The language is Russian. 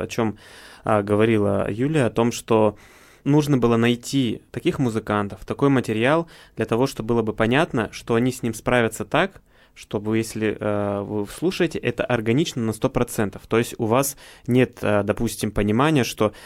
о чем э, а, говорила Юлия, о том, что нужно было найти таких музыкантов, такой материал для того, чтобы было бы понятно, что они с ним справятся так – чтобы, если э, вы слушаете, это органично на 100%. То есть у вас нет, э, допустим, понимания, что,